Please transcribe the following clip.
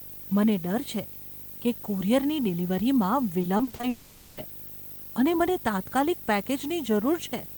મને ડર છે કે કુરિયરની ડિલિવરીમાં વિલંબ થઈ છે, અને મને તાત્કાલિક પેકેજની જરૂર છે.